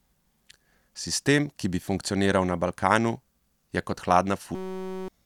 Sistem, ki bi funkcioniral na Balkanu, je kot hladna